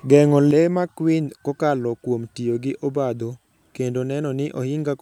Geng'o le makwiny kokalo kuom tiyo gi obadho, kendo neno ni ohinga